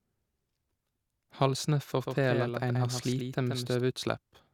Halsne fortel at ein har slite med støvutslepp.